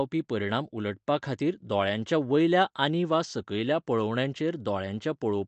जावपी परिणाम उलटपाखातीर दोळ्यांच्या वयल्या आनीवा सकयल्या पळोवण्यांचेर दोळ्यांच्या पळोवपाची